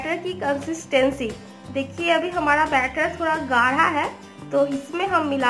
की कंसिस्टेंसी देखिए अभी हमारा बैटर थोड़ा गाढ़ा है तो इसमें हम मिला